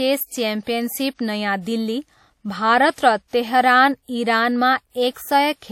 chess championship Naya Delhi, Bharat र Tehran, इरानमा एक सय